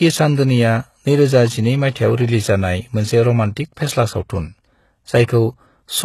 की चांदनीआ इं 2012 माइथायाव रिलीज जानाय मोनसे र'मान्टिक फेस्ला सावथुन, जायखौ